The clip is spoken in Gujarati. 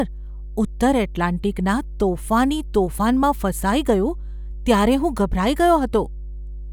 ઉત્તર એટલાન્ટિકના તોફાની તોફાનમાં ફસાઈ ગયું ત્યારે હું ગભરાઈ ગયો હતો.